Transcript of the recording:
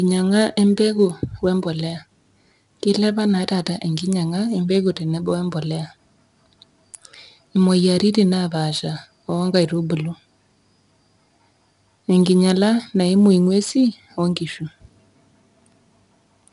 Enkinyanga empeku we embolea, kilepa naa taata enkinyanga empeku tenebo empolea ,moyiaritin naapasha oonkaitubulu ,enkinyala naimu ngwesin onkishu.